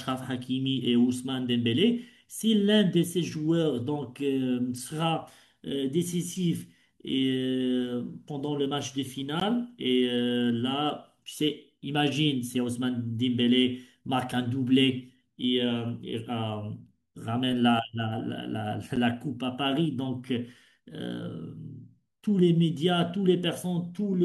Achraf Hakimi et Ousmane Dembélé. Si l'un de ces joueurs donc euh, sera euh, décisif et, euh, pendant le match de finale. Et euh, là, tu sais, imagine, c'est Ousmane Dembélé marque un doublé et, euh, et, euh, ramène la, la, la, la, la coupe à Paris. Donc, euh, tous les médias, toutes les personnes, tout